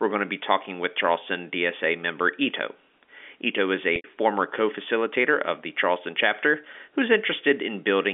we're going to be talking with Charleston DSA member Ito. Ito is a former co facilitator of the Charleston chapter who's interested in building